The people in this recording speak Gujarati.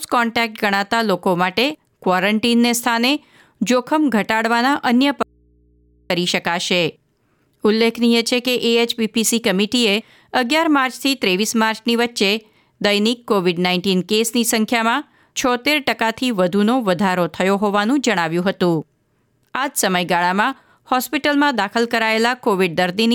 કોન્ટેક્ટ ગણાતા લોકો માટે ક્વોરન્ટીનને સ્થાને જોખમ ઘટાડવાના અન્ય કરી શકાશે ઉલ્લેખનીય છે કે એએચપીપીસી કમિટીએ અગિયાર માર્ચથી ત્રેવીસ માર્ચની વચ્ચે દૈનિક કોવિડ નાઇન્ટીન કેસની સંખ્યામાં છોતેર ટકાથી વધુનો વધારો થયો હોવાનું જણાવ્યું હતું આ જ સમયગાળામાં હોસ્પિટલમાં દાખલ કરાયેલા કોવિડ દર્દીની